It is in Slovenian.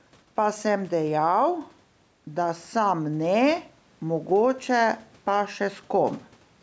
Pa sem dejal, da sam ne, mogoče pa še s kom.